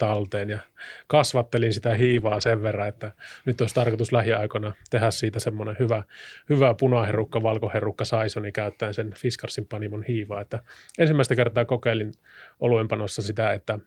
talteen ja kasvattelin sitä hiivaa sen verran, että nyt olisi tarkoitus lähiaikoina tehdä siitä semmoinen hyvä, hyvä punaherukka, valkoherukka saisoni käyttäen sen Fiskarsin panimon hiivaa. Että ensimmäistä kertaa kokeilin oluenpanossa sitä, että